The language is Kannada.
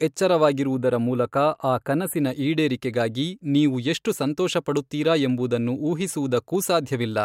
ಎಚ್ಚರವಾಗಿರುವುದರ ಮೂಲಕ ಆ ಕನಸಿನ ಈಡೇರಿಕೆಗಾಗಿ, ನೀವು ಎಷ್ಟು ಸಂತೋಷಪಡುತ್ತೀರಾ ಎಂಬುದನ್ನು ಊಹಿಸುವುದಕ್ಕೂ ಸಾಧ್ಯವಿಲ್ಲ.